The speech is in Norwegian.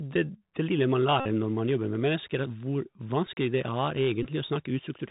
det Det lille man lærer når man jobber med mennesker at hvor vanskelig det er egentlig å snakke ustrukturert.